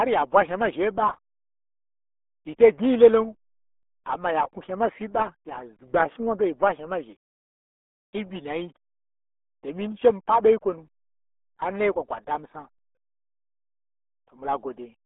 har ya bwa shna mazhe n ɓa, yi to n gnyi-i lolon, amma ya knwu z shnama fyi n ɓa, ya gba shniwna ge yi bwa shnama zhe, n ɓyi nayi, domi she mii pa ɓei nkwonu har naye, kwo kwa da mii sna, to mila gwode.